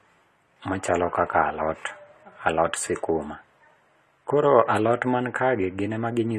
machalo kaka alot. Alot sikuma. Koro alot man kae gi gine ma ginyiso